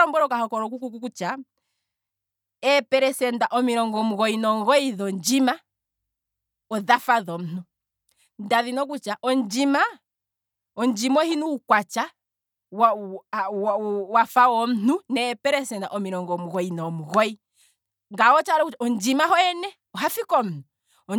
lombwelwa oka hokololo kukuku kutya, eepelesenda omugoyi nomugoyi dhondjima odhafa ike dhomuntu, nda dhina okutya, ondjima ohina uukwatya wa- wafa womuntu, noopelesenda omilongo omugoyi nomugoyi, ngano otshaala kutya, ondjima ho yene ohafa ike omuntu,